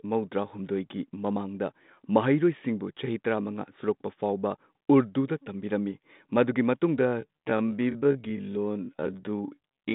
ꯃꯧꯗ꯭ꯔꯥ ꯍꯨꯝꯗꯣꯏꯒꯤ ꯃꯃꯥꯡꯗ ꯃꯍꯩꯔꯣꯏꯁꯤꯡꯕꯨ ꯆꯍꯤ ꯇꯔꯥꯃꯉꯥ ꯁꯨꯔꯛꯄꯐꯥꯎꯕ ꯎꯔꯗꯨꯗ ꯇꯝꯕꯤꯔꯝꯃꯤ꯫ ꯃꯗꯨꯒꯤ ꯃꯇꯨꯡꯗ ꯇꯝꯕꯤꯕꯒꯤ ꯂꯣꯟ ꯑꯗꯨ